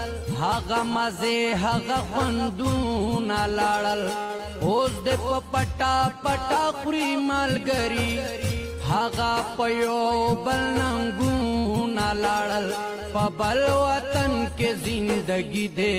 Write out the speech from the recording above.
هغه مزه هغه خوندونه لاړل اوس د پټا پټا خوري مالګری هغه پيو بل ننګونه لاړل په بل وطن کې زندگی دې